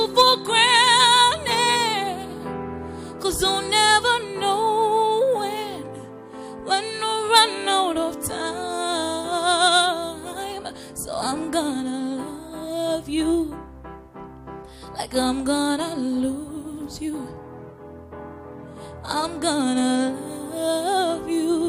for granted. Cause I'll never know when, when I run out of time. So I'm gonna love you like I'm gonna lose you. I'm gonna love you